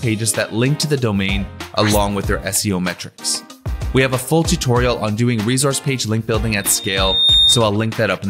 pages that link to the domain along with their SEO metrics. We have a full tutorial on doing resource page link building at scale, so I'll link that up in